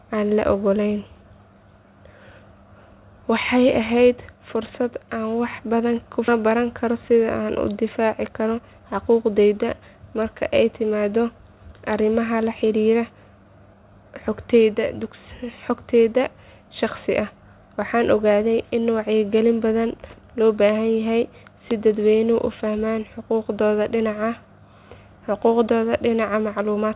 aan la ogoleyn. Waxay ahayd fursad aan wax badan ku baran karo sida aan u difaacan karo xuquuqdayda marka ay timaado arrimaha la xiriira xogtayda shaqsiga ah. Waxaan ogaaday in wacyigelin badan loo baahan yahay si dadweynuhu u fahmaan xuquuqdooda dhinaca